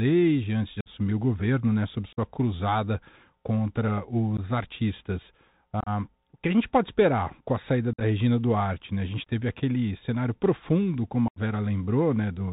desde antes de assumir o governo, né, sobre sua cruzada contra os artistas. Ah, o que a gente pode esperar com a saída da Regina Duarte? Né? A gente teve aquele cenário profundo, como Vera lembrou, né, do,